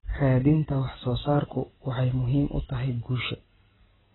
Raadinta wax soo saarku waxay muhiim u tahay guusha.